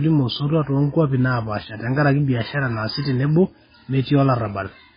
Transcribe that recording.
ukulima osotua too nkuapi napaasha tenkaraki biashara naasi tenebo meeti olarabal